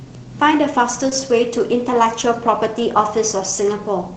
Find The fastest Way to Intellectual Property Office of Singapore